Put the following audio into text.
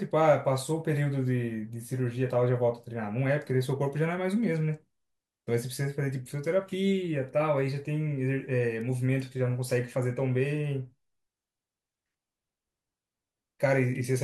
tipo, ah, passou o período de, de cirurgia, tal, já volta a treinar. Não é, porque daí seu corpo já não é mais o mesmo, né? Então aí você precisa fazer tipo fisioterapia, e tal, aí já tem exer- é, movimento que já não consegue fazer tão bem. Cara, e, e você